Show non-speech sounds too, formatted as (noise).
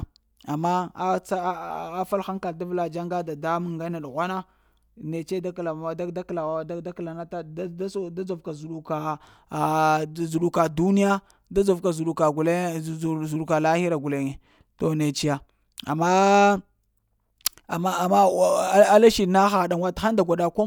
amma a atsa (hesitation) fəl hankal da vla dzaŋga dadamuŋ ɗughwana netse da kəfa mwata da kla da kəla mwata da kəla nata da dzor ka zəɗuka duniya da dzov ka guleŋ dzə zəɗuka lahira guleŋ. To nets ya ammaah (hesitation) amma ana oh ala siɗ na haɗ ɗanwa taghaŋ nda gwaɗa ko